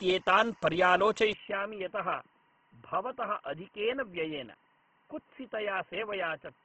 इत्येतान् पर्यालोचयिष्यामि यतः भवतः अधिकेन व्ययेन, कुत्सितया सेवया च